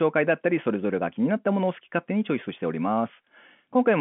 紹介だったり、それぞれが気になったものを好き勝手にチョイスしております。今回も